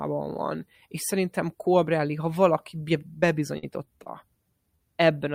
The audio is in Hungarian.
van, és szerintem Colbrelli, ha valaki bebizonyította ebben